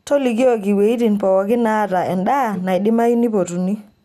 tolikoiki weetin pookin naata edaa naidimayu nipotuni